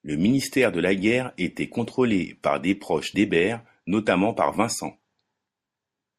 Le Ministère de la Guerre était contrôlé par des proches d'Hébert, notamment par Vincent.